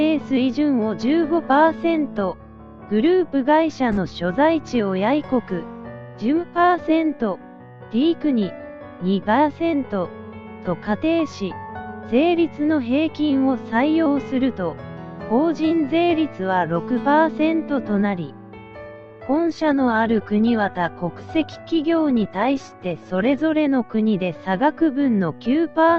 低水準を15%、グループ会社の所在地親異国、10%、D 国、2%と仮定し、税率の平均を採用すると、法人税率は6%となり、本社のある国は他国籍企業に対してそれぞれの国で差額分の9%